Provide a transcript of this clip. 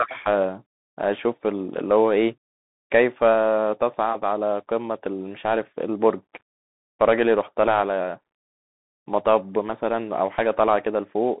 آه، اشوف ال- اللي هو ايه كيف تصعد على قمه ال- مش عارف البرج فالراجل يروح طالع على مطب مثلا او حاجه طالعه كده لفوق